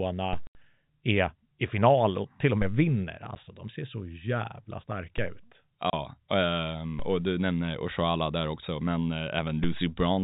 Barcelona är i final och till och med vinner. Alltså, de ser så jävla starka ut. Ja, ehm, och du nämner Oshala där också, men eh, även Lucy Brown